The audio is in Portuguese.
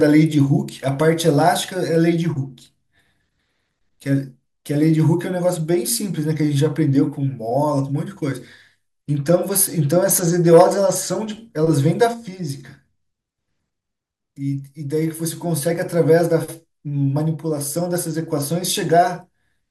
da Lady Hook, a parte elástica é Lady Hook. Que, é, que a Lady Hook é um negócio bem simples, né? Que a gente já aprendeu com mola, com um monte de coisa. Então, você, então essas EDOs, elas são de, elas vêm da física. E, e daí que você consegue, através da manipulação dessas equações, chegar